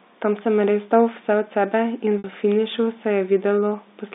Tam sem res dal vse od sebe in v finišu se je videlo